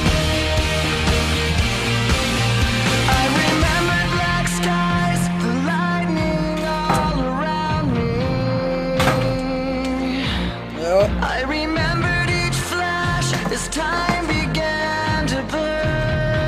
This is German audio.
I remembered each flash as time began to burn.